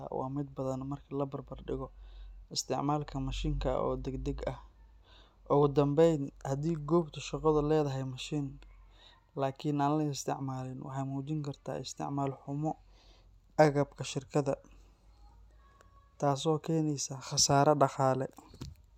waa mid badan marka la barbar dhigo isticmaalka mashiinka oo degdeg ah. Ugu dambayn, haddii goobta shaqadu leedahay mashiin, laakiin aan la isticmaalin, waxay muujin kartaa isticmaal xumo agabka shirkadda, taasoo keenaysa khasaare dhaqaale.